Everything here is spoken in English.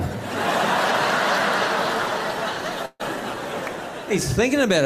He's thinking about